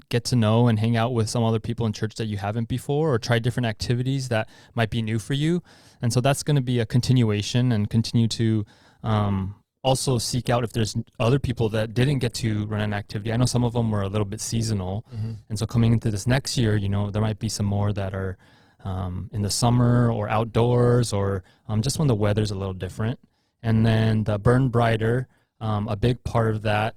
get to know and hang out with some other people in church that you haven't before or try different activities that might be new for you and so that's going to be a continuation and continue to um, also seek out if there's other people that didn't get to run an activity i know some of them were a little bit seasonal mm-hmm. and so coming into this next year you know there might be some more that are um, in the summer or outdoors or um, just when the weather's a little different. And then the burn brighter, um, a big part of that